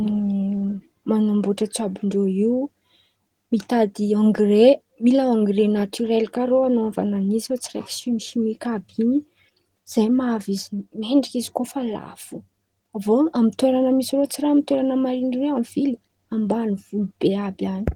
manambôtra tsabondreo io mitady angre mila angre natiorely kà reo anan̈aovan̈a izy fa tsy raiky simisimika àby in̈y. Zay maha avy izy mendriky izy kô fa lafo avy eo amy toeran̈a misy reo tsy raha amy toeran̈a marin̈irin̈y oe amy vily fa ambanivolo be àby an̈y.